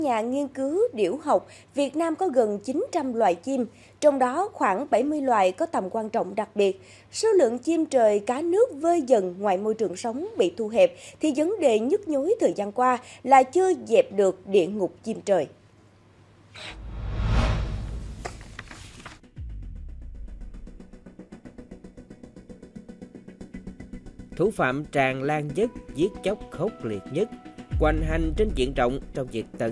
nhà nghiên cứu điểu học, Việt Nam có gần 900 loài chim, trong đó khoảng 70 loài có tầm quan trọng đặc biệt. Số lượng chim trời cá nước vơi dần ngoài môi trường sống bị thu hẹp thì vấn đề nhức nhối thời gian qua là chưa dẹp được địa ngục chim trời. Thủ phạm tràn Lan Nhất giết chóc khốc liệt nhất Hoành hành trên diện rộng trong việc tận